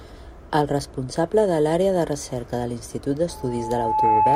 El responsable de l'Àrea de Recerca de l'Institut d'Estudis de l'Autogovern,